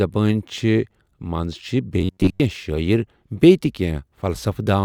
زبٲنۍ چھِ منٛز چھِ بیٚیہِ تہِ کیٚنٛہہ شٲیر بیٚیہِ تہِ کیٚنٛہہ فلصفہ دان